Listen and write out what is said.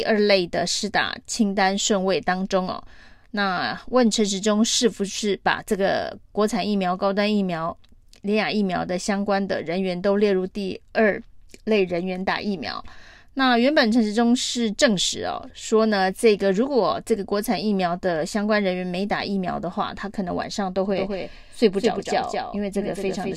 二类的试打清单顺位当中哦。那问陈时中是不是把这个国产疫苗、高端疫苗、联雅疫苗的相关的人员都列入第二类人员打疫苗？那原本陈时中是证实哦，说呢，这个如果这个国产疫苗的相关人员没打疫苗的话，他可能晚上都会睡不着觉，因为这个非常的